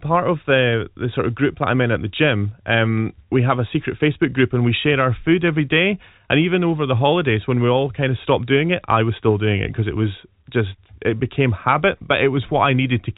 part of the the sort of group that I'm in at the gym, um, we have a secret Facebook group and we share our food every day. And even over the holidays, when we all kind of stopped doing it, I was still doing it because it was just it became habit, but it was what I needed to